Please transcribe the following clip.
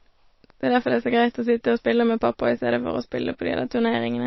Det er derfor det er så greit å sitte og spille med pappa i stedet for å spille på de der turneringene.